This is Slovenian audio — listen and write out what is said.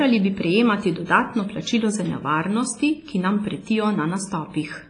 Morali bi prejemati dodatno plačilo za nevarnosti, ki nam pretijo na nastopih!